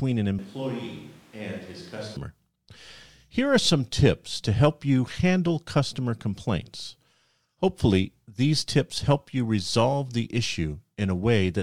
an employee and his customer. Here are some tips to help you handle customer complaints. Hopefully, these tips help you resolve the issue in a way that